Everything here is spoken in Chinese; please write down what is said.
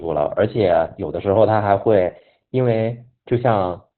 住了，而且有的时候它还会因为就像